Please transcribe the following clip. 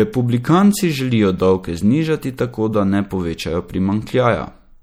Republikanci želijo davke znižati tako, da ne povečajo primanjkljaja.